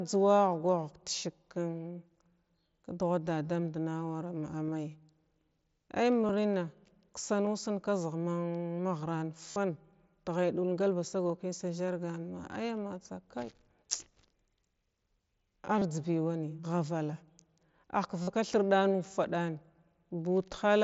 arjza wa ghugwa hug ta sigkən dughwa dadaudna awaram amay ay miranəna ksa musən ka zəgh man ma ghiran fan tghayaɗul gal ba sagwa kən da zargsnms sy amatsa kay arjz biwanəy ghavala ahk vaka thirdn ufaɗan buu ta hall